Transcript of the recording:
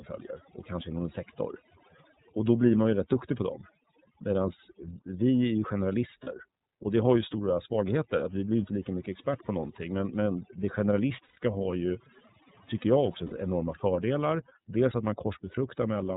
följer och kanske inom en sektor. Och då blir man ju rätt duktig på dem. Medan vi är ju generalister. Och det har ju stora svagheter, att vi blir inte lika mycket expert på någonting. Men, men det generalistiska har ju tycker jag också, enorma fördelar. Dels att man korsbefruktar mellan,